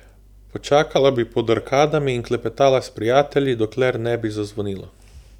Počakala bi pod arkadami in klepetala s prijatelji, dokler ne bi zazvonilo.